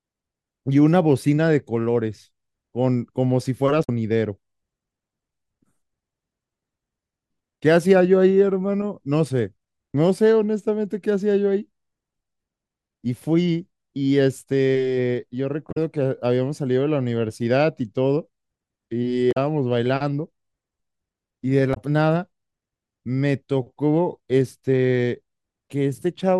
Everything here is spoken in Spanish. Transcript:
y una bocina de colores, con, como si fuera sonidero. ¿Qué hacía yo ahí, hermano? No sé. No sé honestamente qué hacía yo ahí. Y fui y este, yo recuerdo que habíamos salido de la universidad y todo y estábamos bailando y de la nada me tocó este, que este chavo